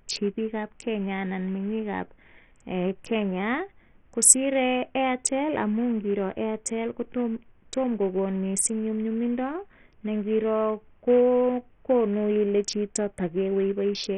pik ab Kenya anan meyik ab Kenya kosir Airtel amun tom kokon nyumnyumindo ne ngiro chito ile ndewe iboishe